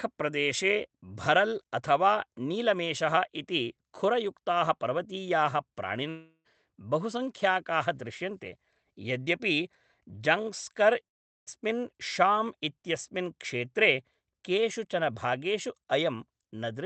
लद्दाखप्रदेशे भरल् अथवा नीलमेषः इति खुरयुक्ताः पर्वतीयाः प्राणिनः बहुसङ्ख्याकाः दृश्यन्ते, यद्यपि ज़ङ्ग्स्कर् इत्यस्मिन् शाम् इत्यस्मिन् क्षेत्रे केषुचन भागेषु अयं न